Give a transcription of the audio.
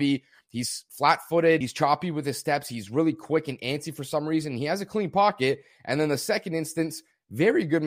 He's flat footed. He's choppy with his steps. He's really quick and antsy for some reason. He has a clean pocket. And then the second instance, very good